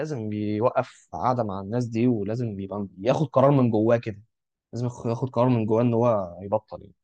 لازم يوقف قعدة مع الناس دي ولازم يبقى ياخد قرار من جواه كده لازم ياخد قرار من جواه ان هو يبطل يعني